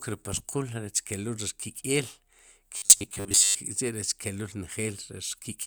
ri pur qul rech keluul ri rkik'eel kch'ikb'xik k'chi'rech keluul njeel ri rkik'eel